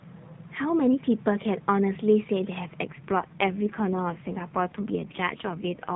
how many people can honestly say they have explored every corner of Singapore to be A judge of IT